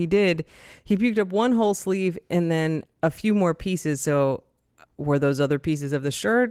did. He puked up one whole sleeve and then a few more pieces. So uh, were those other pieces of the shirt?